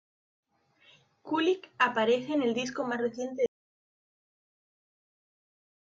Kulick aparece en el disco más reciente